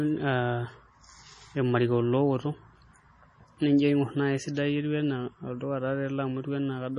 ee irmariko ooto naa enijo aing'orr naa kesidai etiu enaa olduka taate ele amu etiu enaa